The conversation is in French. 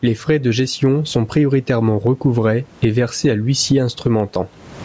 Les frais de gestion sont prioritairement recouvrés et versés à l'huissier instrumentant.